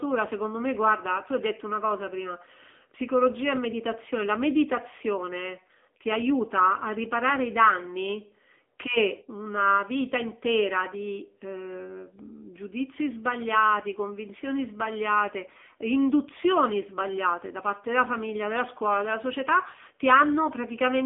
secondo me, guarda, tu hai detto una cosa prima, psicologia e meditazione. La meditazione ti aiuta a riparare i danni che una vita intera di eh, giudizi sbagliati, convinzioni sbagliate, induzioni sbagliate da parte della famiglia, della scuola, della società, ti hanno praticamente